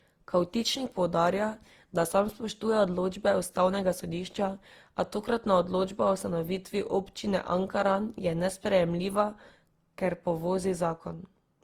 Kavtičnik poudarja, da sam spoštuje odločbe ustavnega sodišča, a tokratna odločba o ustanovitvi Občine Ankaran je nesprejemljiva, ker povozi zakon.